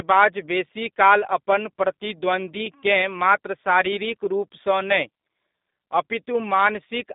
बेसीकाल अपन प्रतिद्वंद्वीकेँ मात्र शारीरिक रूपसँ नहि, अपितु मानसिक